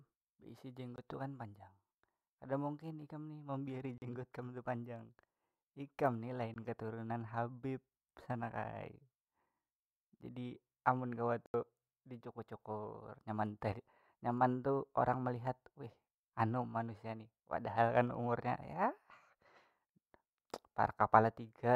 baisi jenggot tu kan panjang kada mungkin ikam nih membiari jenggot kam tuh panjang ikam ni lain keturunan habib sanak ai jadi amun kawa tu dicukur cukur nyaman nyaman tu orang melihat wih anum manusia nih padahal kan umurnya ya parak kepala tiga